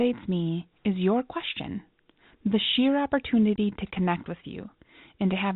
me is your question, the sheer opportunity to connect with you and to have